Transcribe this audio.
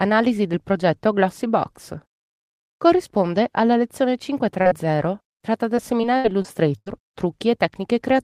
Analisi del progetto Glossy Box. Corrisponde alla lezione 530, tratta dal seminario Illustrator Trucchi e tecniche